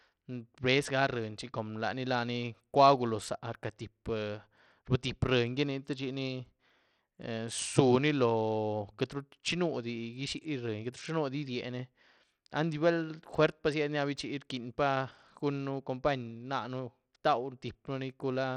rbez ga ryíény cunm laní lani coágulos, za rcatyiep' rbëtyiep ryíény gi ní, techi ni rzuni loó queityru chinudi izhyé ryíény, queityru chinudi idiéni endi bal juert' pa ziední rquieny pa gunën company náahën tau tyiep'nu ni gula